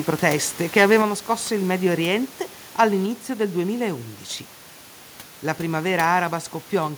proteste che avevano scosso il Medio Oriente all'inizio del 2011. La primavera araba scoppiò anche